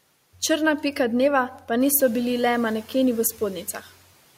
Črna pika dneva pa niso bili le manekeni v spodnjicah.